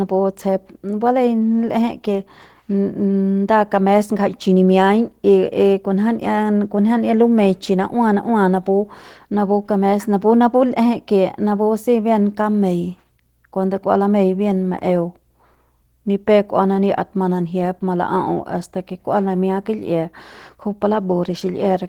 napu tsjep balei l'ejei ke nda kames ngjai chi nimiaiñ y y kumja'ia kumja'ia lumei chi na'ua na'ua napu, napu kames napu napu l'eje ke napu si bien kamei cuando kua lamei bien maeu ni pep kua manania'at mananjiep mala'au hasta ke kua nimia kil'ie kujupu lambu re xil'ie re